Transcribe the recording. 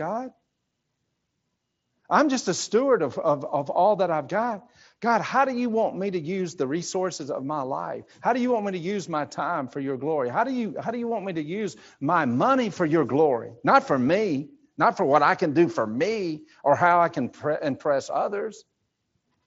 God. I'm just a steward of, of, of all that I've got. God, how do you want me to use the resources of my life? How do you want me to use my time for your glory? How do you how do you want me to use my money for your glory? Not for me, not for what I can do for me or how I can pre- impress others.